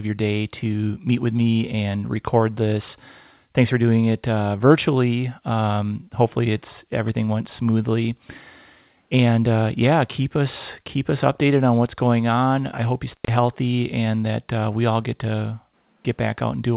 of your day to meet with me and record this. Thanks for doing it uh, virtually. Um, hopefully, it's everything went smoothly. And uh, yeah, keep us keep us updated on what's going on. I hope you healthy and that uh, we all get to get back out and do